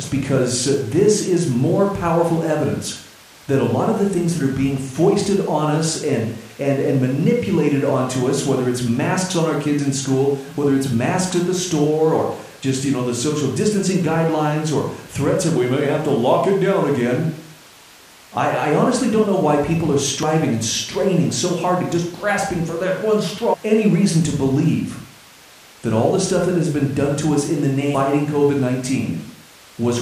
because uh, this is more powerful evidence that a lot of the things that are being foisted on us and and and manipulated onto us whether it's masks on our kids in school whether it's masks at the store or just you know the social distancing guidelines or threats that we may have to lock it down again I, I honestly don't know why people are striving and straining so hard to just grasping for that one straw any reason to believe that all the stuff that has been done to us in the name fighting COVID 19 was